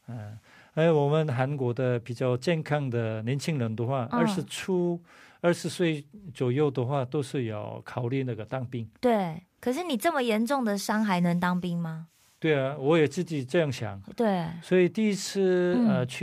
嗯，还有我们韩国的比较健康的年轻人的话，二十出二十岁左右的话，都是要考虑那个当兵。对，可是你这么严重的伤还能当兵吗？对啊，我也自己这样想。对，所以第一次呃去